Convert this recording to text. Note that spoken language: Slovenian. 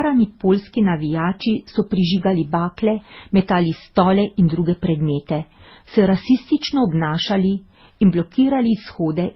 poljski navijači so prižigali bakle, metali stole in druge predmete, se rasistično obnašali in blokirali izhode